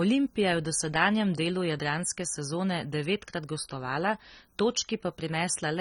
Olimpija je v dosedanjem delu jadranske sezone devetkrat gostovala, točki pa prinesla